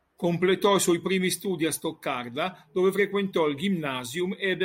Completò i suoi primi studi a Stoccarda, dove frequentò il "gymnasium"